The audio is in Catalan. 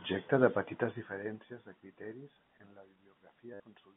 objecte de petites diferències de criteris en la bibliografia